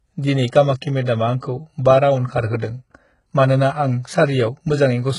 दिनै कामाक्षी मेदामा आंखौ 5 राउन्ड खारहोदों, मानोना आं सारियाव मोजाङै